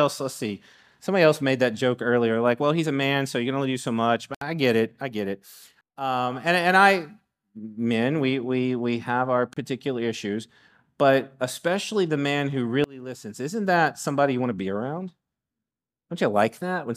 else, let's see, somebody else made that joke earlier, like, well, he's a man, so you can only do so much. But I get it, I get it. Um, and and I, men, we we we have our particular issues, but especially the man who really listens. Isn't that somebody you want to be around? Don't you like that when